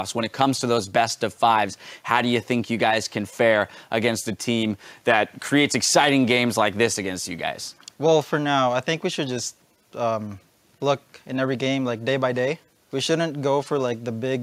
When it comes to those best of fives, how do you think you guys can fare against a team that creates exciting games like this against you guys? Well, for now, I think we should just um, look in every game like day by day. We shouldn't go for like the big,